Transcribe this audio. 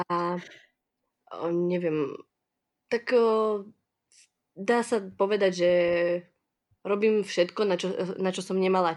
o, neviem, tak o, dá sa povedať, že robím všetko, na čo, na čo som nemala